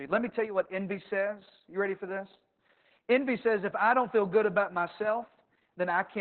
Let me tell you what envy says. You ready for this? Envy says, if I don't feel good about myself, then I can't